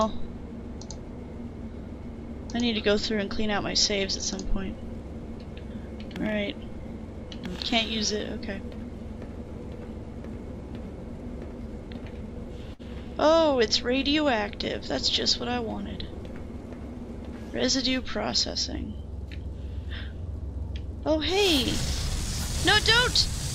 I need to go through and clean out my saves at some point. Alright. Can't use it, okay. Oh, it's radioactive. That's just what I wanted. Residue processing. Oh, hey! No, don't!